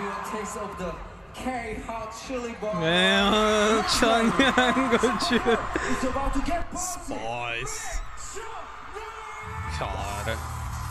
you a taste of the K hot chili bar. Man, uh, Changyang It's about to get bossy. Spice. God.